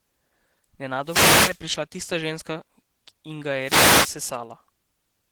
Nenadoma pa je prišla tista ženska in ga je res sesala.